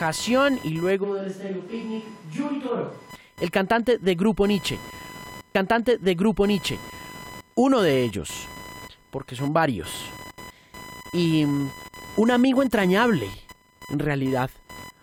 ocasión y luego del Estéreo Picnic, Yuri Toro, el cantante de Grupo Nietzsche, uno de ellos, porque son varios. Y mm, un amigo entrañable, en realidad.